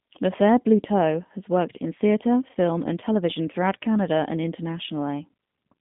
Lothaire Bluteau has worked in theatre, film and television throughout Canada and internationally.